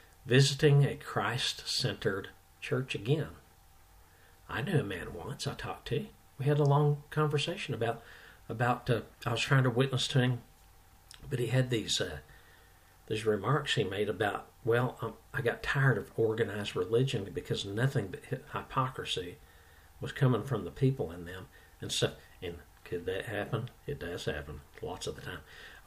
visiting a Christ centered church again. I knew a man once I talked to. We had a long conversation about about uh, I was trying to witness to him, but he had these uh, these remarks he made about well, um, I got tired of organized religion because nothing but hypocrisy was coming from the people in them and stuff. And could that happen? It does happen lots of the time.